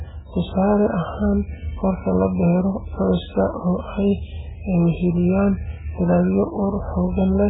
Tusaale ahaan, marka la beero kaabashka oo ay weheliyaan dalagyo ur xooggan leh